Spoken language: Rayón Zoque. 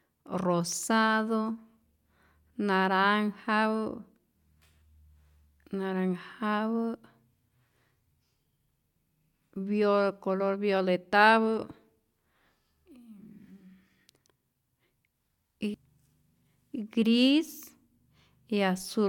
rosado, naranjado naranjado, vio color violetapä y y gris y azul.